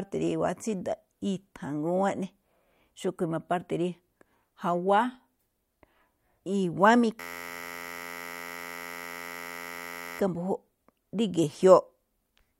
párte̱ rí i̱wa̱á tsída̱ꞌ, i̱tha̱n ngúwán eꞌne. Xúꞌkhue̱n máꞌ párte̱ rí jawáá, i̱wa̱á mika mbu̱júꞌ. Rí ge̱jioꞌ